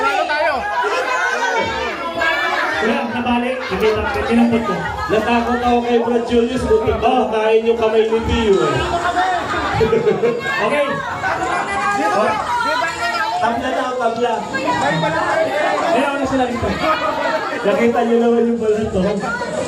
Ray. tayo. Kuya, nabalik. Sige, tinampot ko. Natakot ako kay Brad Julius. Buti ba, kain yung kamay ni Pio. Okay. Tabla na, tabla. Kaya na sila dito. Nakita niyo naman yung balat to.